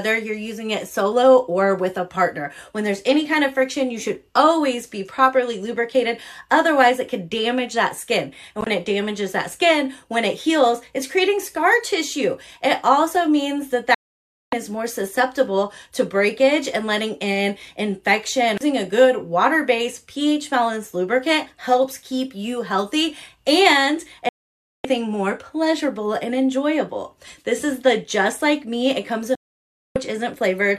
whether you're using it solo or with a partner. When there's any kind of friction, you should always be properly lubricated. Otherwise, it could damage that skin. And when it damages that skin, when it heals, it's creating scar tissue. It also means that is more susceptible to breakage and letting in infection. Using a good water-based pH balanced lubricant helps keep you healthy and it everything more pleasurable and enjoyable. This is the Just Like Me. It comes in which isn't flavored,